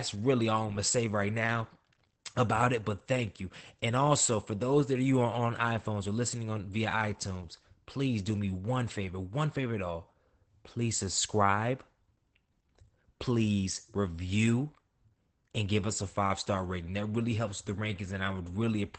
really all I'm going to say right now about it, but thank you. And also, for those that you are on iPhones or listening on via iTunes, please do me one favor, one favor at all. Please subscribe. Please review and give us a five star rating. That really helps the rankings, and I would really